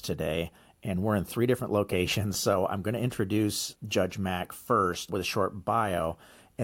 today, and we're in three different locations. So I'm going to introduce Judge Mack first with a short bio,